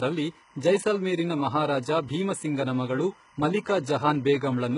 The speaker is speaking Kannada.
ಜೈಸಲ್ಮೇರಿನ ಮಹಾರಾಜ ಭೀಮ ಸಿಂಗನ ಮಗಳು ಮಲಿಕಾ ಜಹಾನ್ ಬೇಗಂಳನ್ನು